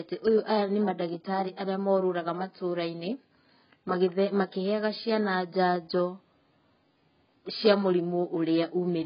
atĩ aya nĩ mandagĩtarĩ arĩa morũraga matũra-inĩ makĩheaga ciana njanjo cia mũrimũ ũrĩa